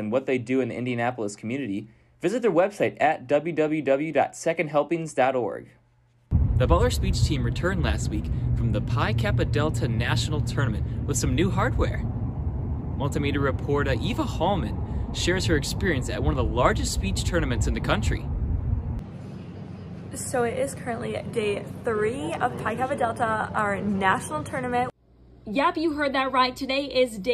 and what they do in the Indianapolis community, Visit their website at www.secondhelpings.org. The Butler Speech team returned last week from the Pi Kappa Delta National Tournament with some new hardware. Multimedia reporter Eva Hallman shares her experience at one of the largest speech tournaments in the country. So it is currently day three of Pi Kappa Delta, our national tournament. Yep, you heard that right. Today is